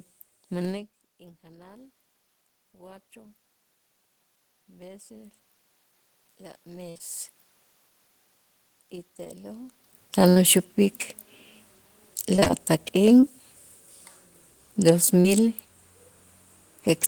Inmänik injanal cuatro veces la'mes y te'lo' tan xoopik latak'in dos mil